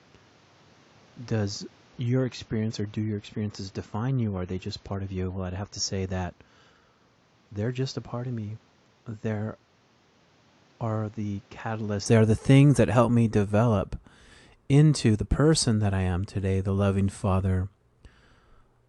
Does your experience or do your experiences define you? Or are they just part of you? Well, I'd have to say that they're just a part of me. There are the catalysts, they are the things that help me develop into the person that I am today the loving father,